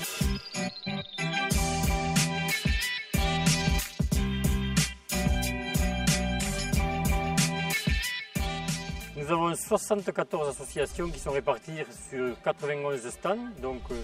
Nous avons 74 associations qui sont réparties sur 91 stands. Donc euh,